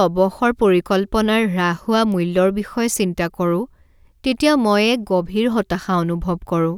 অৱসৰ পৰিকল্পনাৰ হ্ৰাস হোৱা মূল্যৰ বিষয়ে চিন্তা কৰোঁ তেতিয়া মই এক গভীৰ হতাশা অনুভৱ কৰোঁ।